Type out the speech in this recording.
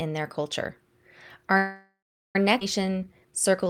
in their culture. Our next Nation Circle